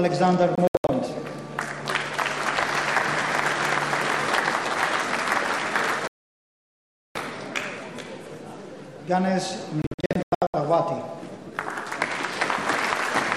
Alexander Morland. Ganesh Mrigendra Bhavati,